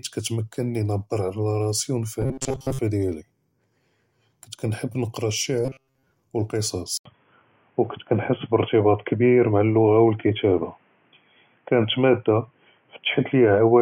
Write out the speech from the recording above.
כְּתְמַכְּנִי נְעַבֵּר עַל רַאסִי וְנְפְהַם אֶלְתַּקַּפָּה דִּיַאלִי, כַּאנְת כַּאנְחֵבּ נְקְרָא אֶש־שִׁעְר וְאֶלְקְסַאס, וְכַאנְت כַּאנְחִסּ בְּאִירְתִבַּاط גְּדִיר מַעַּ אֶלְלוּגָה וְאֶלְכִּתָּאבָה, כָּانְת מַדָּה פַּתַחַת לִיַא עָוָאלֵם